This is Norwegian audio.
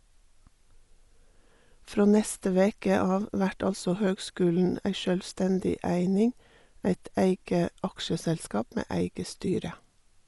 Frå neste veke av vert altså høgskulen ei sjølvstendig eining, eit eige aksjeselskap med eige styre.